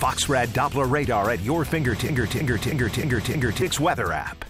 Foxrad Doppler radar at your fingertips. 26 Weather app.